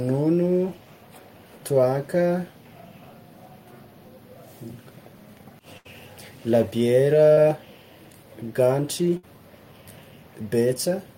ronono, toàka, labiera, gantry, betsa,